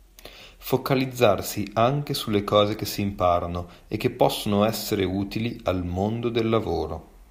Focalizzarsi anche sulle cose che si imparano e che possono essere utili al mondo del lavoro